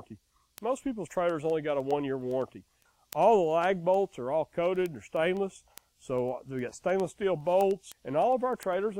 Most people's trailers only got a one-year warranty. All the lag bolts are all coated, they're stainless. So we got stainless steel bolts, and all of our trailers